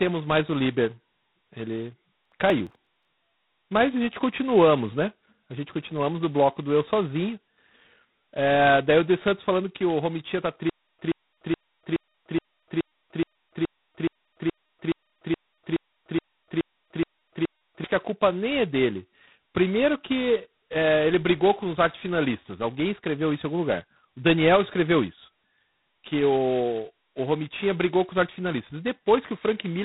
temos mais o Liber. Ele caiu. Mas a gente continuamos, né? A gente continuamos do bloco do Eu Sozinho. É, daí o De Santos falando que o Romitia tá triste acho que a culpa nem é dele. Primeiro que é, ele brigou com os artefinalistas. finalistas. Alguém escreveu isso em algum lugar. O Daniel escreveu isso. Que o, o Romitinha brigou com os artefinalistas. finalistas. Depois que o Frank Miller